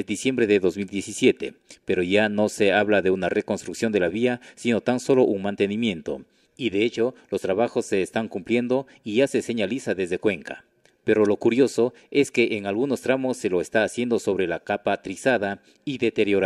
es diciembre de 2017, pero ya no se habla de una reconstrucción de la vía, sino tan solo un mantenimiento. Y de hecho, los trabajos se están cumpliendo y ya se señaliza desde Cuenca pero lo curioso es que en algunos tramos se lo está haciendo sobre la capa trizada y deteriorada.